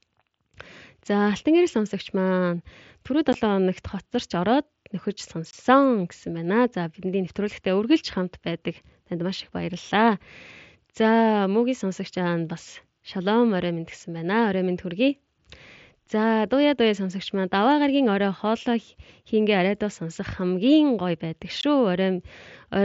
За алтан гэрэл сонсогч маань түрүү 7 хоногт хоцорч ороод нөхөж сонссон гэсэн байна. За бидний нэвтрүүлэгтээ үргэлж хамт байдаг танд маш их баярлалаа. За мөгийн сонсогч аанд бас шалом орой минь гэсэн байна. Орой минь хүргэе. За дуя дуя сонсогч маань даваа гаргийн орой хоолой хийнгээ оройдоо сонсох хамгийн гоё байдаг шүү. Орой